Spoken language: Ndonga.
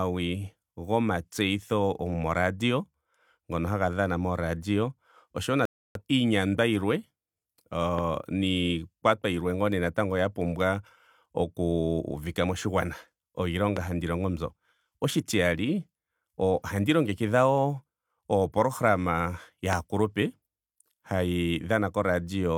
omawi gomatseyitho gomo radio. ngono haga dhana mo radio oshowo iinyandwa yilwe oo- niikwatwa yilwe ngaa natango ya pumbwa okuuvika moshigwana. Oyo iilonga handi longo mbyo. Oshitiyali ohandi longekidha wo opolohalama yaakulupe hayi dhana ko radio